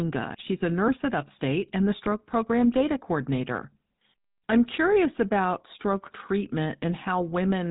She's a nurse at Upstate and the stroke program data coordinator. I'm curious about stroke treatment and how women